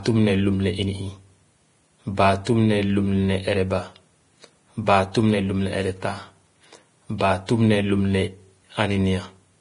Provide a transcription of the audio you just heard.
ne lõp ne ini-ii, baa ne lõp ne eraba, baa ne lõp ne eretaa, baa ne lõp ne aninya,